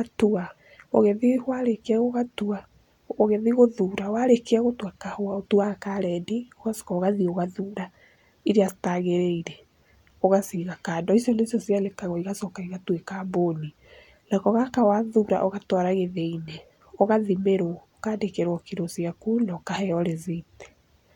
watua, ũgĩthiĩ warĩkia gũgatua, ũgĩthiĩ gũthuura, warĩkia gũtua kahũa, ũtuaga ka red ,ũgacoka ũgathiĩ ũgathuura iria citagĩrĩire ũgaciiga kando, icio nĩcio cianĩkagwo igacoka igatuĩka mbũni. Nako gaka wathuura ũgatwara gĩthĩ-inĩ ũgathimĩrwo, ũkandĩkĩrwo kiro ciaku na ũkaheo rĩthiti.